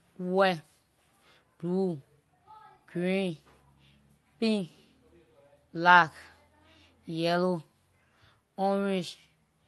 White, blue, green, pink, black, yellow, orange,